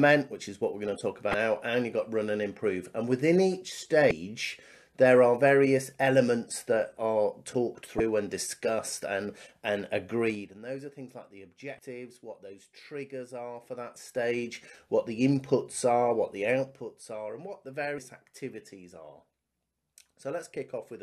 which is what we're going to talk about now, and you've got run and improve. And within each stage, there are various elements that are talked through and discussed and, and agreed. And those are things like the objectives, what those triggers are for that stage, what the inputs are, what the outputs are, and what the various activities are. So let's kick off with